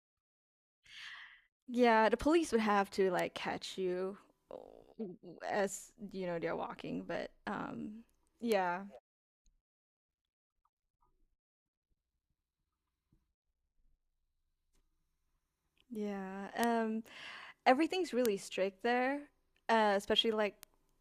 Yeah, the police would have to like catch you as you know they're walking, but um yeah. Yeah. Um, everything's really strict there, uh, especially like